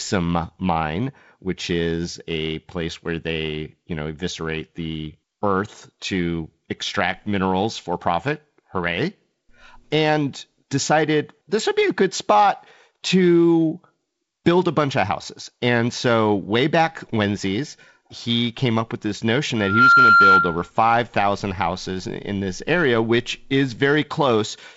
gypsum mine, which is a place where they, you know, eviscerate the earth to extract minerals for profit. Hooray. And decided this would be a good spot to build a bunch of houses. And so, way back Wednesdays, he came up with this notion that he was going to build over 5,000 houses in this area, which is very close